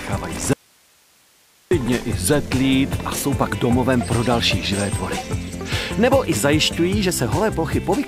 nechávají klidně i zetlít a jsou pak domovem pro další živé tvory. Nebo i zajišťují, že se holé plochy po